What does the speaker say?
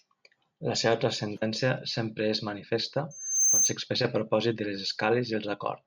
La seva transcendència sempre és manifesta quan s'expressa a propòsit de les escales i els acords.